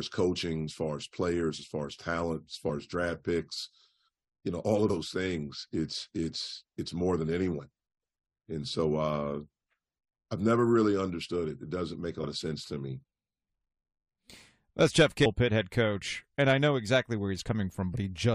as coaching, as far as players, as far as talent, as far as draft picks, you know, all of those things, it's it's it's more than anyone. And so uh, I've never really understood it. It doesn't make a of sense to me. That's Jeff Capel, Pitt head coach, and I know exactly where he's coming from, but he just